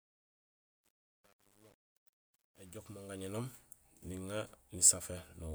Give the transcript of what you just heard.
iŋamé nijéék babé numo, éjook mo gañénoom niŋaar nisafé